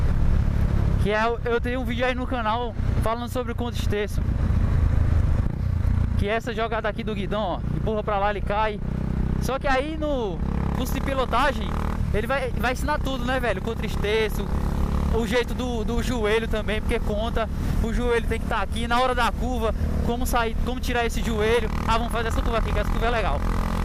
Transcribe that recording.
Que é, eu tenho um vídeo aí no canal falando sobre o contexto. Que essa jogada aqui do guidão, ó. Empurra pra lá, ele cai. Só que aí no curso de pilotagem, ele vai, vai ensinar tudo, né, velho? Com tristeza, o jeito do, do joelho também, porque conta. O joelho tem que estar tá aqui na hora da curva. Como sair, como tirar esse joelho. Ah, vamos fazer essa curva aqui, que essa curva é legal.